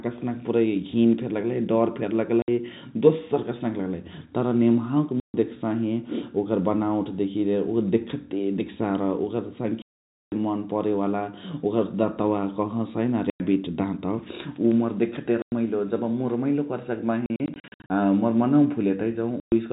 कसनक पुरै घिन फेरि लगलही डर फेरि लगलही। दोसर कसनक लगलही। तर नेमहावाके देखसही, ओकर बनावट देखि लिएर उअ देखते देग्सार । ओकर साङे‌ मन परेवाला। ओकर दतवा कहसइ न र्याबिट दाँत उव मोर देखते रमाइलो । जब मुइ रमाइलो करे सकबही मोर मनवा भुलेतई जौ । उहेसे